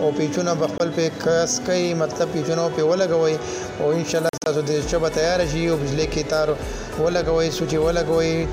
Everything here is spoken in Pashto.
او پیچونه بخپل په کس کوي مطلب پیچونه په ولګوي او ان شاء الله تاسو د چبه تیار شي او بجلی کې تار ولګوي سوچي ولګوي